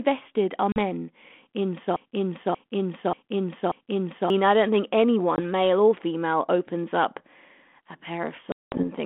invested are men in socks mean, I don't think anyone, male or female, opens up a pair of socks and